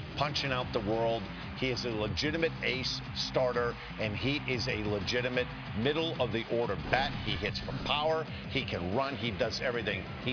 punching out the world. He is a legitimate ace starter, and he is a legitimate middle of the order bat. He hits from power, he can run, he does everything. He's